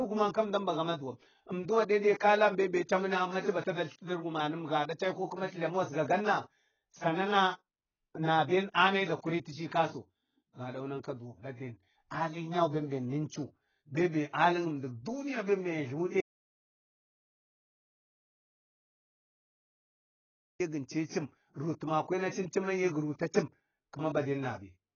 dargu manka əmdan begam, amduwa emdu wade kala benbe achi muni amma bata datlta dərgumanəm gəɗa achi aiku guma aci jlamu wasgaganna sana na ben anayi da kuritichi i kaso gadau nanka baden alun yum benben nunchu. Bembe alək əmdak duniya benbe ya jlamu deri gənchichəm, rutu makwen achi jləmigəm agije gərutachim, kəma baden nabe.